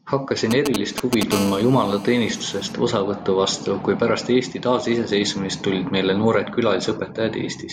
Hakkasin erilist huvi tundma jumalateenistustest osavõtu vastu, kui pärast Eesti taasiseseisvumist tulid meile noored külalisõpetajad Eestist.